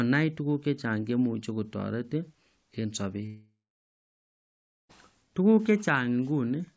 akonai tuguk chechang cheimuche kotaret en sabenyun tuguk chechang inguni